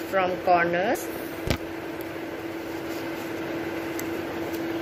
from corners